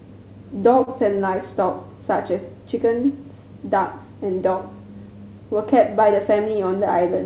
dogs and livestock such as chickens ducks and dogs were kept by the family on the island